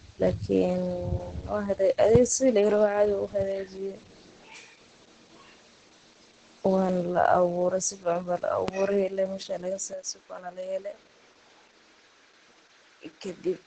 hagaajiyo waan abuure sufican.